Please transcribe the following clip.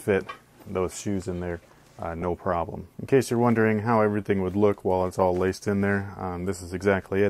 fit those shoes in there uh, no problem. In case you're wondering how everything would look while it's all laced in there, um, this is exactly it.